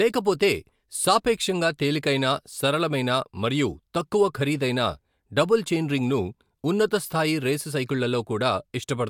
లేకపోతే, సాపేక్షంగా తేలికైన, సరళమైన మరియు తక్కువ ఖరీదైన డబుల్ చెయిన్రింగ్ను, ఉన్నత స్థాయి రేసు సైకిళ్ళలో కూడా, ఇష్టపడతారు.